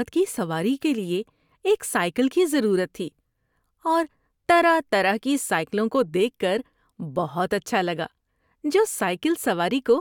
کی سواری کے لیے ایک سائیکل کی ضرورت تھی اور طرح طرح کی سائیکلوں کو دیکھ کر بہت اچھا لگا جو سائیکل سواری کو